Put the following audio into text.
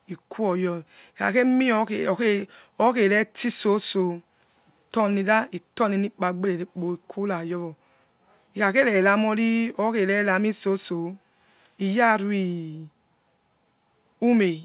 iquoyo ikhakemi okhereti soso tunina ituning onukpgba ererekpo ikurayowo ikhakhereramori okherami soso iyarue umo